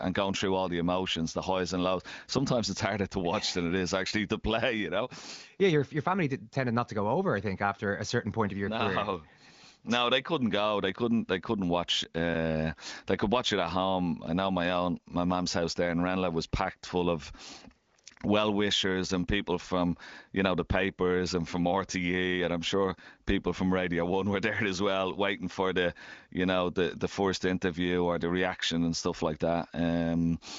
going through all the emotions, the highs and lows. Sometimes it's harder to watch than it is actually to play, you know? Yeah, your, your family tended not to go over, I think, after a certain point of your no. career. No, they couldn't go. They couldn't. They couldn't watch. Uh, they could watch it at home. I know my own. My mum's house there in Ranelagh was packed full of well wishers and people from you know the papers and from RTE and I'm sure people from Radio One were there as well, waiting for the you know the the first interview or the reaction and stuff like that. Um,